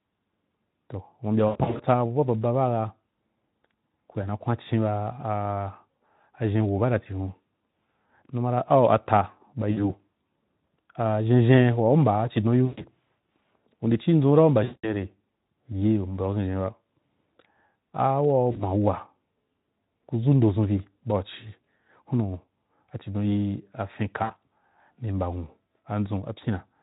toh u ma mbya wapan na nwaa nwe ba toh u ma mbya wapan ma tsa abu ba baba baaga kuya na kwancin ba aʒhen wo badati hun numa ra au ata ba aʒhenʒhen waa u mbaa cidon yiu u ndi ci dʒun u mba re? Iye u mbau ʒhenʒhen ba a waa u ban uwa ku dʒu ndo dʒun bi ban cì a hunu afin ka nì mba nwu adʒun apyina,